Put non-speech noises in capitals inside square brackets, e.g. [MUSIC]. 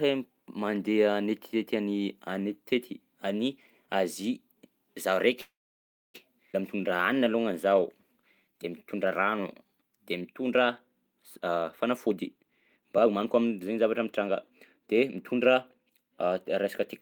hoe mandeha hanetitety an'i hanetitety an'i Azia zaho raiky mila mitondra hanina alongany zaho de mitondra rano de mitondra s- [HESITATION] fanafody mba homanako am'zainy zavatra mitranga de mitondra [HESITATION] resaka teknôlôjia